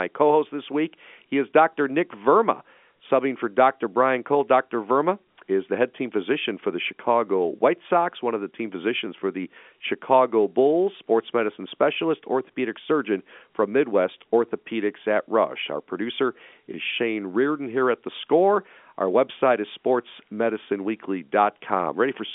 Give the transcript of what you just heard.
co host this week. He is Dr. Nick Verma, subbing for Dr. Brian Cole. Dr. Verma is the head team physician for the Chicago White Sox, one of the team physicians for the Chicago Bulls, sports medicine specialist, orthopedic surgeon from Midwest Orthopedics at Rush. Our producer is Shane Reardon here at The Score. Our website is sportsmedicineweekly.com. Ready for